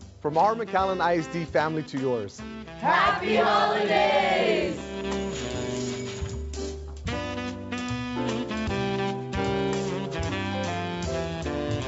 From our McAllen ISD family to yours. Happy holidays!